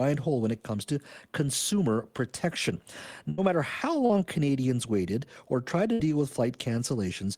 hole when it comes to consumer protection. No matter how long Canadians waited or tried to deal with flight cancellations,